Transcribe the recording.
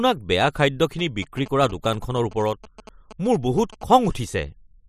আপোনাক বেয়া খাদ্যখিনি বিক্ৰী কৰা দোকানখনৰ ওপৰত মোৰ বহুত খং উঠিছে।